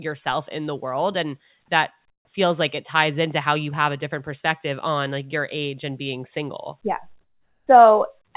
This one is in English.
yourself in the world. And that feels like it ties into how you have a different perspective on like your age and being single. Yeah. So,